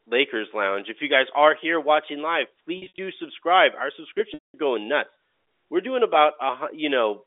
Lakers Lounge. If you guys are here watching live, please do subscribe. Our subscriptions going nuts. We're doing about, a, you know,